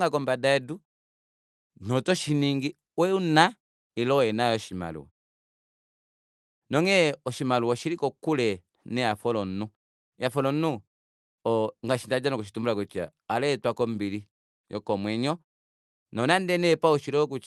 kombada yedu notoshinigi una ile uhena yoo oshimaliwa nonghee oshimaliwa oshili kokule nehafo lomunhu ehafo lomunhu ngaashi ndadja nokushitumbula kutya ohaleetwa kombili yokomwenyo nonande nee paushili oyoo